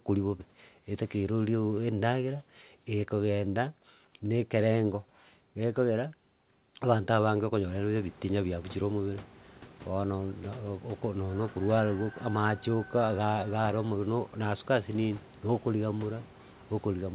okoria bobe, etakeire oriewe endagera, eekogenda na ekerengo gekogera, abanto abange okonyora bare ebitinya biabuchire omobere, bono na o- o oko nonye na okorwariwa amache oka iga iga are omobno na asuka asinini, igo okorigamora ogokorigamora